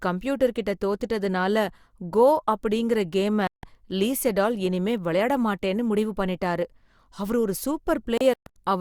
கம்ப்யூட்டர்கிட்ட தோத்துட்டதுனால "கோ" அப்படிங்கற கேம லீ செடால் இனிமேல் விளையாட மாட்டேன்னு முடிவு பண்ணிட்டாரு. அவர் ஒரு சூப்பர் பிளேயர்,